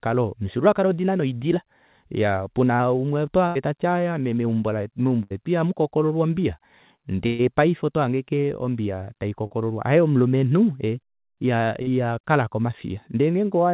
omifyuululwakalo odina noidila pena umwe oto hange tati aaye ame meumbo letu ihamukokololwa ombiya ndee paife otohange ashike ombiya taikokololwa aaye omulumenhu ee iha ihakala komafiya ndee ngenge